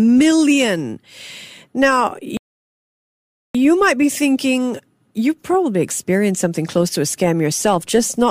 million. Now, you might be thinking, you probably experienced something close to a scam yourself. Just not